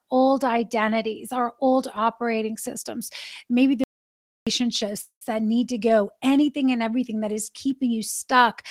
old identities, our old operating systems. Maybe there's relationships that need to go, anything and everything that is keeping you stuck,